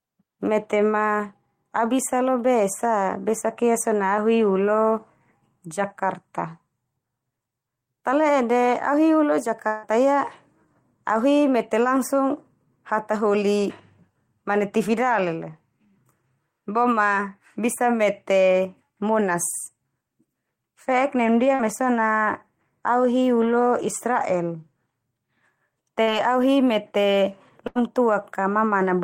Mete ma au bisa lo be sa besakia so na au hi u lo Jakarta. Tale'e de au hi ulo Jakarta ia? Au hi mete langsung hataholi manai TV dale la. Boma bisa mete Monas. Fe'ek nem ndia so na au hi ulo Israel. Te au hi mete Lamtuak ka mamana